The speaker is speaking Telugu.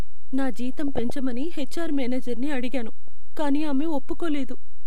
నా జీతం పెంచమని హెచ్ఆర్ మేనేజర్ని అడిగాను, కానీ ఆమె ఒప్పుకోలేదు.